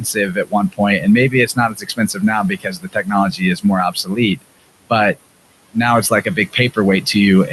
at one point and maybe it's not as expensive now because the technology is more obsolete but now it's like a big paperweight to you